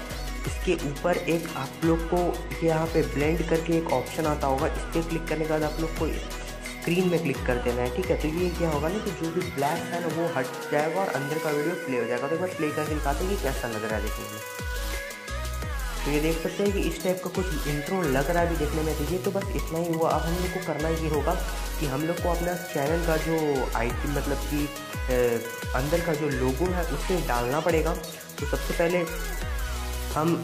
इसके ऊपर एक आप लोग को यहाँ पे ब्लेंड करके एक ऑप्शन आता होगा इस पर क्लिक करने के बाद आप लोग को स्क्रीन में क्लिक कर देना है ठीक है तो ये क्या होगा ना कि जो भी ब्लैक है ना वो हट जाएगा और अंदर का वीडियो प्ले हो जाएगा तो एक बार प्ले करके दिखाते हैं कि कैसा लग रहा है देखने में तो ये देख सकते हैं कि इस टाइप का कुछ इंट्रो लग रहा है अभी देखने में तो ये तो बस इतना ही हुआ अब हम लोग को करना ये होगा कि हम लोग को अपना चैनल का जो आई मतलब कि अंदर का जो लोगो है उसे डालना पड़ेगा तो सबसे पहले हम